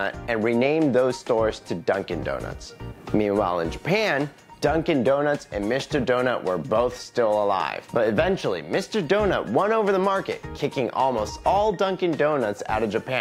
and renamed those stores to Dunkin' Donuts. Meanwhile, in Japan, Dunkin' Donuts and Mr. Donut were both still alive. But eventually, Mr. Donut won over the market, kicking almost all Dunkin' Donuts out of Japan,